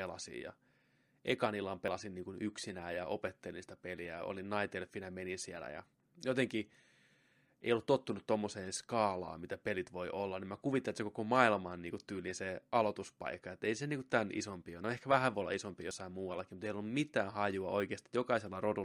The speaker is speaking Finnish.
pelasin ja ekan illan pelasin niin kuin yksinään ja opettelin sitä peliä. Olin Elfinä, menin siellä ja jotenkin – ei ollut tottunut tommoseen skaalaan, mitä pelit voi olla, niin mä kuvittelen, että se koko maailma on kuin niinku tyyli se aloituspaikka, että ei se kuin niinku tämän isompi ole. No ehkä vähän voi olla isompi jossain muuallakin, mutta ei ollut mitään hajua oikeasti. Jokaisella rodulla